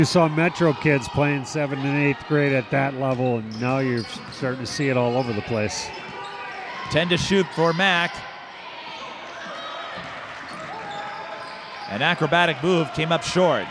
saw Metro kids playing seventh and eighth grade at that level, and now you're starting to see it all over the place. 10 to shoot for Mack. An acrobatic move came up short.